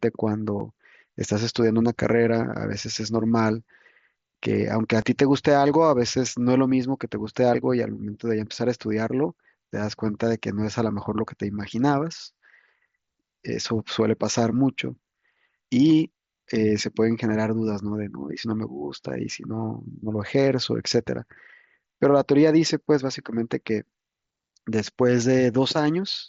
cuando estás estudiando una carrera, a veces es normal que aunque a ti te guste algo, a veces no es lo mismo que te guste algo y al momento de ya empezar a estudiarlo, te das cuenta de que no es a lo mejor lo que te imaginabas. Eso suele pasar mucho y eh, se pueden generar dudas, ¿no? De, no, y si no me gusta, y si no, no lo ejerzo, etcétera. Pero la teoría dice, pues, básicamente que después de dos años